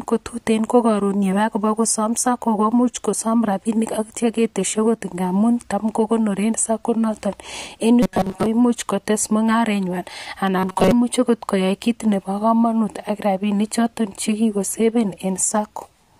tuten ko karon kaba kosom sacco komuch kosom rapinik akityo keteshi Ako ndamun tam kokonoren sacco noton en yuto koimuchi kotes mung'aret ng'wan ana koimuch koyai kiit nebo komonut eng rapinik choto Kiko saven en sacco.